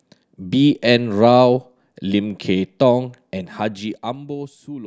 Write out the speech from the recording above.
B N Rao Lim Kay Tong and Haji Ambo Sooloh